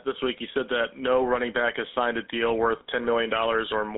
this week he said that no running back has signed a deal worth $10 million or